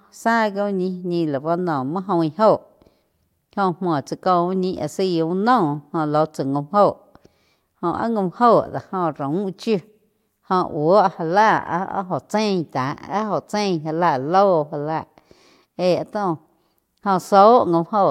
zá gi úh ñi, ñíh lau ma oin óho có múo tsá có uh ñih áh zaí úh noh joh lo tsa jaum óho. Oh áh gaum óho do jo raum chiu jóh búo já lá áh joh chein tá áh óho chein já lah lóh já láh éh áh tó jóh zoh gaum óho